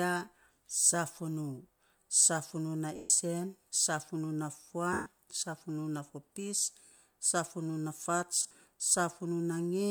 safunu, safunu na isen, safunu na fuan, safunu na fopis, safunu na fats, safunu na ngim,